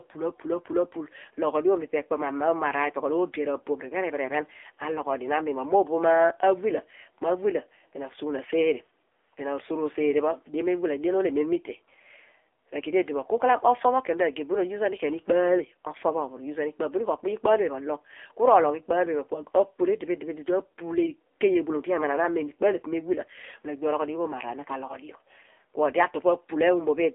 apul, apul, apul loqhodi omo araar ipe ekpe bo oobian ra boph re phe rephe rephen na loqhodi na miun ma maobopho ma wila bin asughuron asereh rosuqhuron ro sereh pho edien meh wila edien oleh meh mite ofor ku na ra giir bunin ro we ghoodi kuen ikpo ale bunin kio kopuy ikpo ale alogh kuro logh ku apul idiphi idiphi idiphi ka opul egey epbulom di ananami na naiin mo ikpo ale pho ipe meh wila ku na igbi ologhodi oomo araar ipe na ka loghodi pho kuodi atol pa apul oomo pho idi